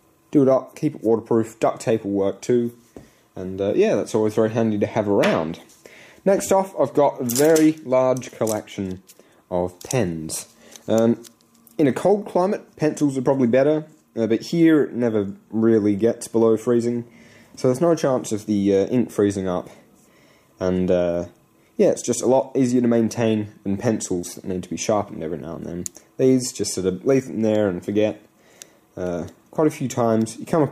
do it up, keep it waterproof. Duct tape will work too. And uh, yeah, that's always very handy to have around. Next off, I've got a very large collection of pens. Um, in a cold climate, pencils are probably better, uh, but here it never really gets below freezing, so there's no chance of the uh, ink freezing up and uh, yeah, it's just a lot easier to maintain than pencils that need to be sharpened every now and then. These just sort of leave them there and forget. Uh, quite a few times you come